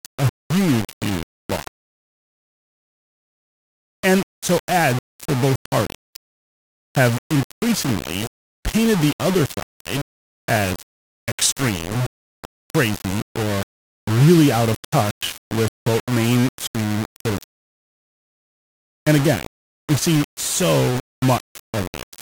a huge, huge loss. And so ads for both parties have increasingly painted the other side as extreme or crazy or really out of touch with, quote, mainstream citizens. And again, we see so much of this